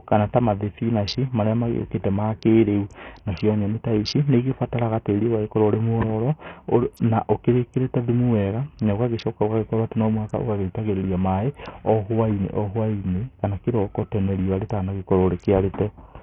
kana ta mathibinaci, marĩa magĩũkĩte ma kĩrĩu. Nacio nyeni ta ici, nĩigĩbataraga tĩri ũgagĩkorwo ũri mwororo, na ũkĩrĩkĩrĩte thumu wega. Na ũgagĩcoka ũgagĩkorwo atĩ nomũhaka ũgagĩitagĩrĩria maĩ o hwa-inĩ o hwa-inĩ, kana kĩroko tene riũa rĩtanagĩkorwo rĩkĩarĩte.